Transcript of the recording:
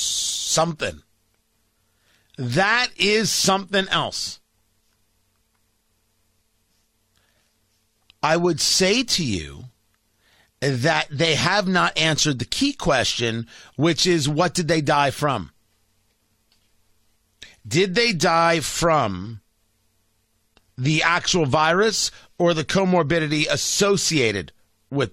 something. That is something else. I would say to you that they have not answered the key question, which is what did they die from? Did they die from the actual virus or the comorbidity associated with